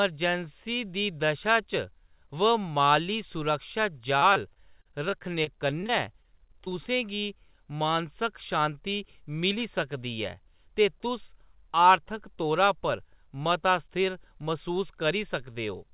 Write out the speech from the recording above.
Emergency दी दशा च व माली सुरक्षा जाल रक्खने कन्नै तुसें गी मानसक शान्ति मिली सकदी ऐ ते तुस आर्थक तौरा पर मता स्थिर मसूस करी सकदे हो।